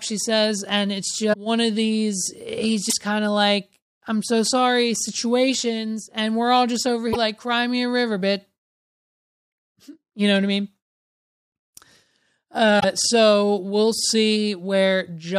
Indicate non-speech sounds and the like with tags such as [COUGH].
she says. And it's just one of these, he's just kind of like, I'm so sorry situations. And we're all just over like, cry me a river, bit. [LAUGHS] you know what I mean? Uh, so we'll see where